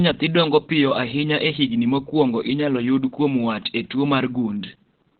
nyathi dongo piyo ahinya e higni mokwongo inyalo yude kuom wat e tuo mar gund